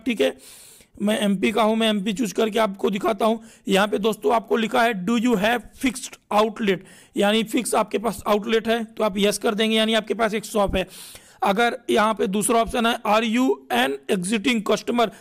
ठीक है मैं एमपी का हूँ मैं एमपी चूज करके आपको दिखाता हूँ यहाँ पे दोस्तों आपको लिखा है do you have fixed outlet यानी फिक्स आपके पास आउटलेट है तो आप यस कर देंगे यानी आपके पास एक शॉप है अगर यहाँ पे दूसरा ऑप्शन है are you an existing customer